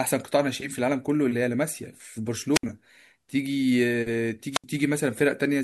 احسن قطاع ناشئين في العالم كله اللي هي لاماسيا في برشلونه تيجي آه، تيجي تيجي مثلا فرق تانية